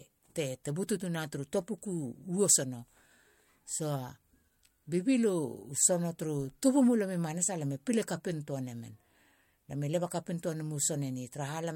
butuna turu tua puku wesono sa. bibil u sono tru tubumulam i manasa lame pile kapintoa namen. lam e leba kapintoa namu sono eni tra lam